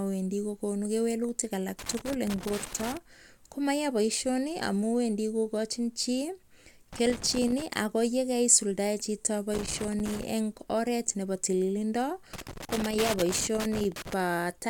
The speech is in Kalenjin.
in tos ikachii chiii kelchiin